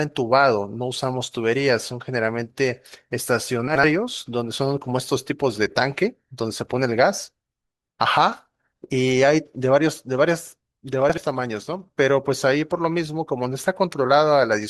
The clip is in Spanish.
entubado, no usamos tuberías, son generalmente estacionarios, donde son como estos tipos de tanque, donde se pone el gas. Ajá, y hay de varios, de varias, de varios tamaños, ¿no? Pero pues ahí por lo mismo, como no está controlada la